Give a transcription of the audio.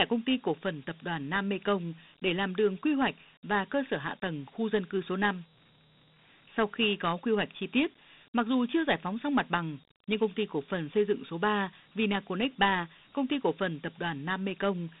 là công ty cổ phần tập đoàn Nam Mê Công để làm đường quy hoạch và cơ sở hạ tầng khu dân cư số 5. Sau khi có quy hoạch chi tiết, mặc dù chưa giải phóng xong mặt bằng, nhưng công ty cổ phần xây dựng số 3 Vinaconex 3, công ty cổ phần tập đoàn Nam Mê Công